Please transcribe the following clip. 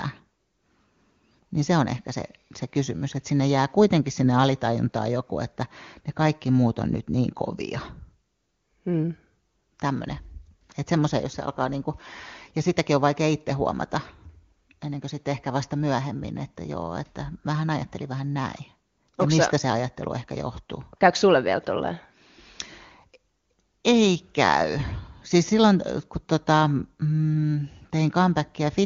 Niin se on ehkä se, se kysymys, että sinne jää kuitenkin sinne alitajuntaan joku, että ne kaikki muut on nyt niin kovia. Mm. Tämmöinen. Että semmoisen, jos se alkaa niinku, ja sitäkin on vaikea itse huomata, ennen kuin sitten ehkä vasta myöhemmin, että joo, että vähän ajattelin vähän näin. Ja Onks mistä sä... se ajattelu ehkä johtuu. Käykö sulle vielä tolleen? Ei käy. Siis silloin, kun tota, mm, tein comebackia